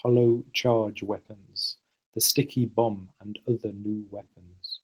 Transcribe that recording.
hollow charge weapons, the sticky bomb and other new weapons.